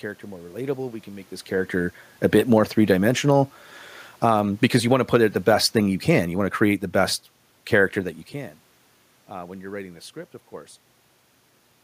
character more relatable, we can make this character a bit more three-dimensional. Um, because you want to put it the best thing you can. You want to create the best character that you can uh, when you're writing the script, of course.